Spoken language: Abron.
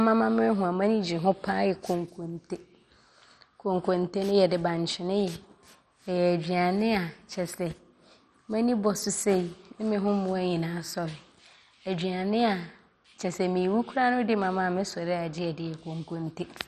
m’amammerɛ ho a m’ani gye ho pa ara yɛ konkonte. Konkonte no yɛde bankye ne yɛ. Ɔyɛ aduane a kyerɛ sɛ m’ani bɔ so sei ne nho mmoa nyinaa asɔre. Aduane a kyerɛ sɛ meewu koraa ne wode mam a mɛsɔre aagye adi yɛ konkonte.